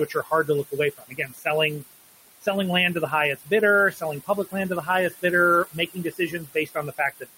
which are hard to look away from. Again, selling selling land to the highest bidder, selling public land to the highest bidder, making decisions based on the fact that